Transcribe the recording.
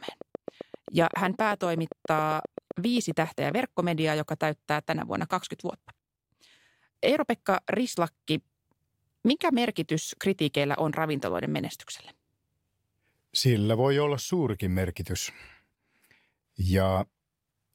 Ja hän päätoimittaa viisi tähteä verkkomediaa, joka täyttää tänä vuonna 20 vuotta. Eero-Pekka Rislakki, mikä merkitys kritiikeillä on ravintoloiden menestykselle? Sillä voi olla suurikin merkitys. Ja